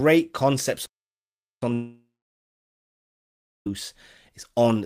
great concepts on Papoose is on